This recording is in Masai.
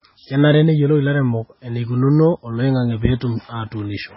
kenare neyiolou ilairemok eneikununo oloing'ange peetum tuunisho